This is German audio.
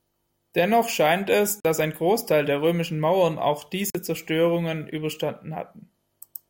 Dennoch scheint es, dass ein Großteil der römischen Mauern auch diese Zerstörungen überstanden hatten.